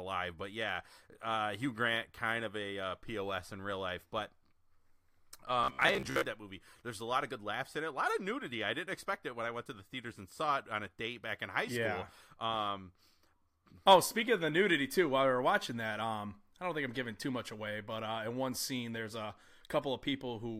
alive but yeah uh, hugh grant kind of a uh, pos in real life but um, I enjoyed that movie. There's a lot of good laughs in it, a lot of nudity. I didn't expect it when I went to the theaters and saw it on a date back in high school. Yeah. Um, oh, speaking of the nudity too, while we were watching that, um, I don't think I'm giving too much away, but uh, in one scene, there's a couple of people who